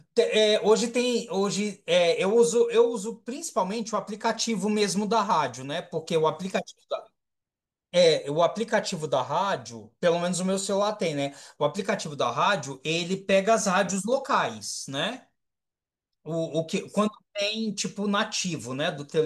Te- é, hoje tem, hoje é, eu uso, eu uso principalmente o aplicativo mesmo da rádio, né? Porque o aplicativo da- é, o aplicativo da rádio, pelo menos o meu celular tem, né? O aplicativo da rádio, ele pega as rádios locais, né? O, o que, quando tem, tipo, nativo, né, do